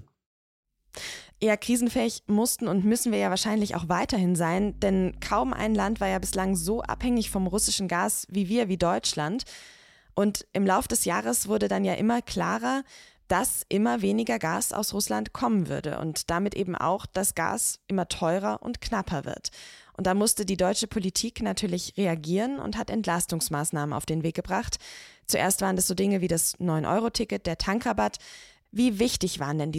Ja, krisenfähig mussten und müssen wir ja wahrscheinlich auch weiterhin sein, denn kaum ein Land war ja bislang so abhängig vom russischen Gas wie wir, wie Deutschland. Und im Laufe des Jahres wurde dann ja immer klarer, dass immer weniger Gas aus Russland kommen würde und damit eben auch, dass Gas immer teurer und knapper wird. Und da musste die deutsche Politik natürlich reagieren und hat Entlastungsmaßnahmen auf den Weg gebracht. Zuerst waren das so Dinge wie das 9-Euro-Ticket, der Tankrabatt. Wie wichtig waren denn